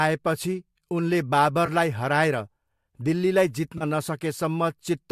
आएपछि, उनले बाबरलाई हराएर दिल्लीलाई जित्न नसकेसम्म चित्तौर